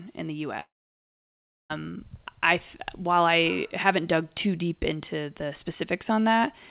in the U.S. Um, I while I haven't dug too deep into the specifics on that,